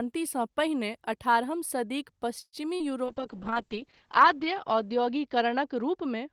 क्रान्तिसँ पहिने अठारहम सदीक पश्चिमी यूरोपक भाँति आद्य औद्योगीकरणक रूपमे